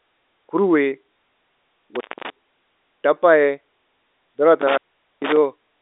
kuruwo ye dabba ye duna do